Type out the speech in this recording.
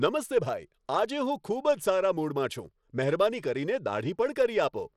નમસ્તે ભાઈ. આજે હું ખૂબ જ સારા મૂડમાં છું. મહેરબાની કરીને દાઢી પણ કરી આપો.